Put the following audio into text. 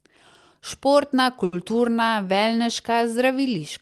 Športna, kulturna, velneška, zdraviliška.